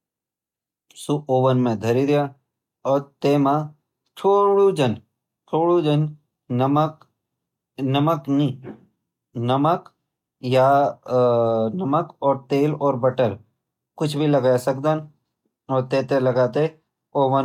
सु ओवन म धरी द्या और तै म थोडा जन नमक और तेल और बटर कुछ भी लगयी सकद और तै थैं लगयी तैं ओवन